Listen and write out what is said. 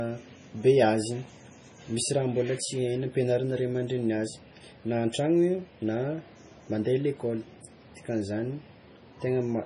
beaziny, misy raha mbola tsy haigny ampianarin'ny ray aman-dreniny azy na an-tragnony na mande lekôly dikan'izany tegna